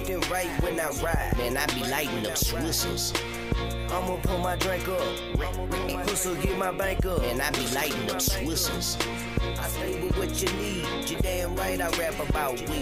acting right when I ride. Man, I be lighting up Swisha's. I'ma pull my drink up. Whistle, get my bank up. And I be lighting up Swisha's. I stay with what you need. You damn right I rap about weed.